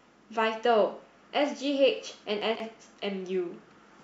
VITAL S G H and S M U